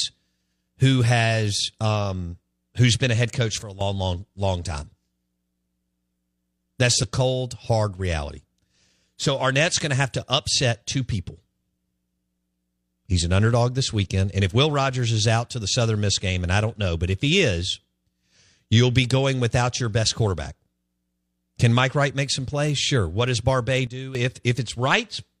who has um, who's been a head coach for a long, long, long time. That's the cold, hard reality. So Arnett's going to have to upset two people. He's an underdog this weekend. And if Will Rogers is out to the Southern Miss game, and I don't know, but if he is, you'll be going without your best quarterback. Can Mike Wright make some plays? Sure. What does Barbay do if if it's Wright's